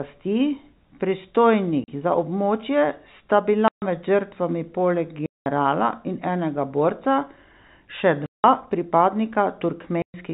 oblasti, pristojnih za območje, sta bila med žrtvami poleg generala in enega borca še pripadnika turkmenskih